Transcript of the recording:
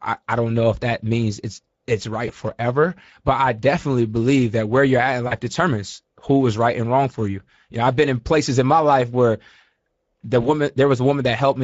I, I don't know if that means it's it's right forever, but I definitely believe that where you're at in life determines who is right and wrong for you. You know, I've been in places in my life where the woman there was a woman that helped me